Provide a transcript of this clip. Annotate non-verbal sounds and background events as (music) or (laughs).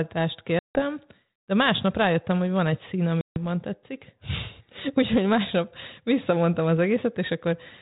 kértem, de másnap rájöttem, hogy van egy szín, ami jobban tetszik, (laughs) Úgyhogy másnap visszamondtam az egészet, és akkor